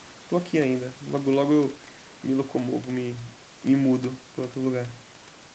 tô aqui ainda. Logo, logo eu me locomovo, me, me mudo pra outro lugar.